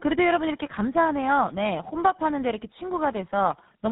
그래도 여러분 이렇게 감사하네요. 네 혼밥하는데 이렇게 친구가 돼서 너무너무